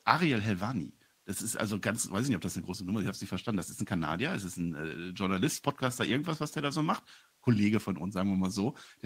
Ariel Helvani. Das ist also ganz, weiß ich nicht, ob das eine große Nummer ist, ich habe es nicht verstanden. Das ist ein Kanadier, es ist ein äh, Journalist, Podcaster, irgendwas, was der da so macht. Kollege von uns, sagen wir mal so. Der